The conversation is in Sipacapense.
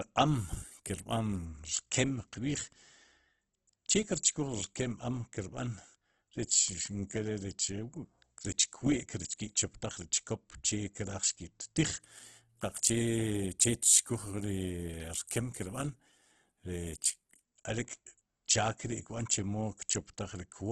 ri am kir b'an rkem qb'iij, che kirchkuj ri rkem am kirb'an rech nkere rech kwi'k rech ki'choptaj ri chkop che ri kraj xkirtij, qaqche che xtchkuj ri rkem kirb'an rech arek'chaak i kb'an chemo kchoptaj ri kwwoy